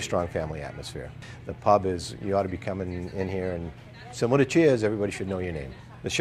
strong family atmosphere. The pub is, you ought to be coming in here, and similar to Cheers, everybody should know your name. The